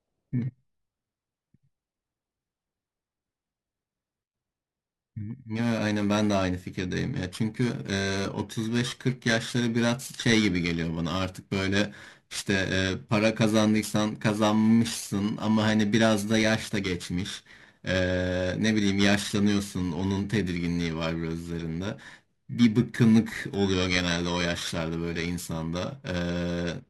Yo, aynen ben de aynı fikirdeyim ya. Çünkü e, 35-40 yaşları biraz şey gibi geliyor bana. Artık böyle işte e, para kazandıysan kazanmışsın ama hani biraz da yaş da geçmiş. E, ne bileyim yaşlanıyorsun. Onun tedirginliği var biraz üzerinde. Bir bıkkınlık oluyor genelde o yaşlarda böyle insanda. E,